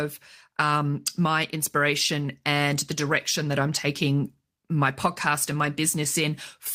of um, my inspiration and the direction that I'm taking my podcast and my business in